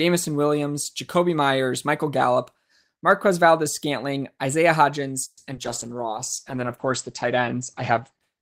Jameson Williams, Jakobi Meyers, Michael Gallup, Marquez Valdes Scantling, Isaiah Hodgins, and Justin Ross. And then, of course, the tight ends. I have